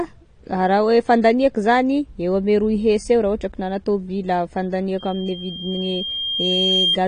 raha hoe fandaniako zany eo amy roy hesy eo raha ohatry ka nagna tôbily iaho, fandaniako amine vidine